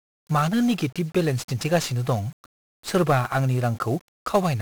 मानो negative balance दिन्थिगासिनो दं? सोरबा आंनि रांखौ खावबाय